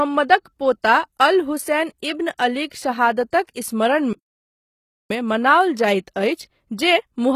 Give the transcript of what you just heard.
मुहम्मदक पोता Al Hussain ibn अलीक शहादतक स्मरणमे मनाओल जाइत अछि जे